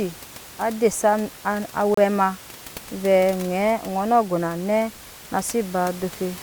desa awe ma veɛ ŋee oŋɔnɔ gona nɛ na si ba odope